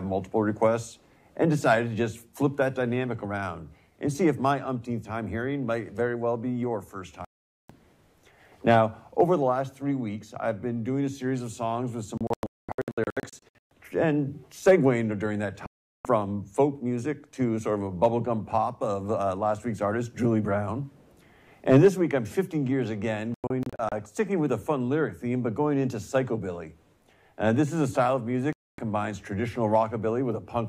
multiple requests, and decided to just flip that dynamic around and see if my umpteenth time hearing might very well be your first time Now, over the last three weeks, I've been doing a series of songs with some more lighthearted lyrics and segueing during that from folk music to sort of a bubblegum pop of uh, last week's artist, Julie Brown and this week I'm shifting gears again, going uh, sticking with a fun lyric theme, but going into psychobilly. Uh, this is a style of music combines traditional rockabilly with a punk